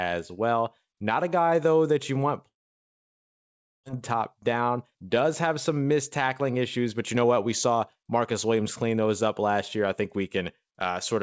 as well. Not a guy, though, that you want run top down. Does have some missed tackling issues, but you know what? We saw Marcus Williams clean those up last year. I think we can uh, sort